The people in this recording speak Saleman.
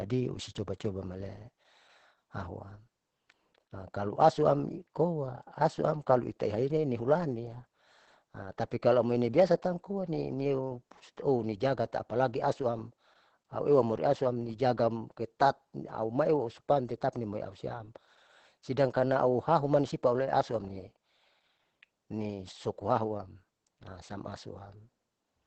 jadi usi coba coba male'e hahuam kalo asuam nikoa asuam kaloitai haini nihulania tapi kalo amoinibiasatam koani neuonijaga apalagi asuam auewaroi asunam ijaga ketat aumaeu usupan tetapnimoi ausiam, sidangkan auhahuma isipa aule asunamni nisokohahua sam asunam.